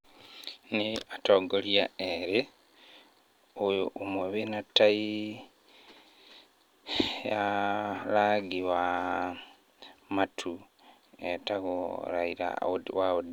Nĩ atongoria erĩ, ũyũ ũmwe wĩna tai ya rangi wa matu etagwo Raila wa